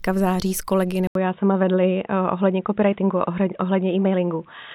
v září s kolegy nebo já sama vedli uh, ohledně copywritingu, ohledně e-mailingu,